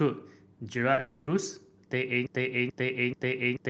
include Gerald Cruz Tay Eng